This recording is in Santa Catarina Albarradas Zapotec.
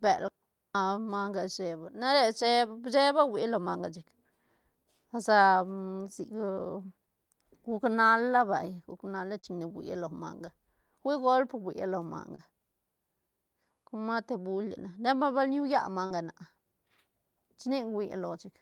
bël manga cheeba na re cheeba- bcheeba fuia lo manga chic asta sic guc nala vay guc nala chine fuia lo manga hui golp fuia lo manga, coma te bulie nac, repa bal ñaulla manga naá chu nic gui loa chic